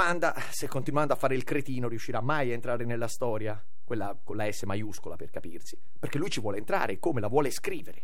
domanda se continuando a fare il cretino riuscirà mai a entrare nella storia, quella con la S maiuscola per capirsi, perché lui ci vuole entrare come la vuole scrivere.